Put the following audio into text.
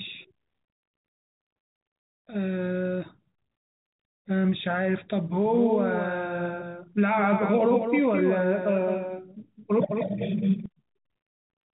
آه آه، مش عارف طب هو آه لاعب هو أوروبي ولا آه أوروبي